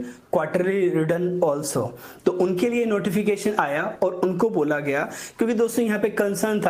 quarterly return also तो उनके लिए नोटिफिकेशन आया और उनको बोला गया क्योंकि दोस्तों यहां पे कंसर्न